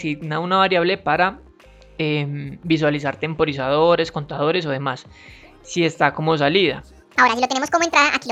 asigna una variable para em, visualizar temporizadores, contadores o demás. Si está como salida. Ahora, si lo tenemos como entrada, aquí lo